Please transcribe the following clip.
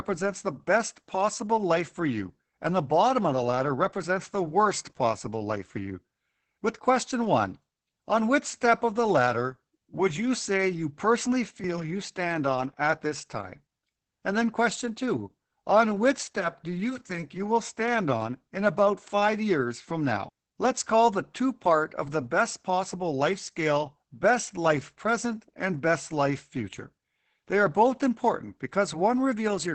represents the best possible life for you, and the bottom of the ladder represents the worst possible life for you. With question 1 On which step of the ladder would you say you personally feel you stand on at this time? And then question 2 on which step do you think you will stand on in about five years from now? Let's call the two part of the best possible life scale best life present and best life future. They are both important because one reveals your